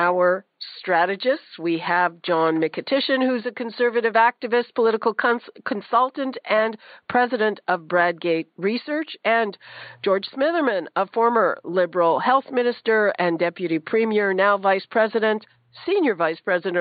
our strategists. We have John Mykytyshyn, who's a conservative activist, political cons- consultant, and president of Bradgate Research, and George Smitherman, a former liberal health minister and deputy premier, now vice president, senior vice president